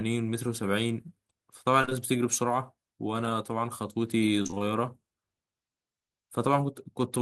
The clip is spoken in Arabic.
متر و70 فطبعا الناس بتجري بسرعة وانا طبعا خطوتي صغيرة فطبعا كنت كنت